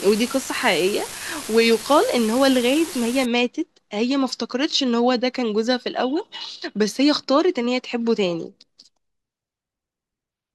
ودي قصه حقيقيه ويقال ان هو لغايه ما هي ماتت هي ما افتكرتش ان هو ده كان جوزها في الاول بس هي اختارت ان هي تحبه تاني